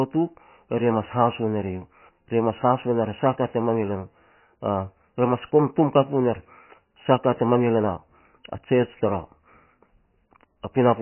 lotu, eri e mas haso ner eiau. Ri e mas haso ner a sah a ka te mangil e nou, aah. Re mas kum tom kapu ner sah a ka te mangil e na Church tara pinapo